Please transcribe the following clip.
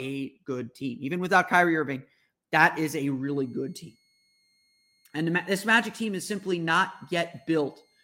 a good team, even without Kyrie Irving. That is a really good team, and the, this Magic team is simply not yet built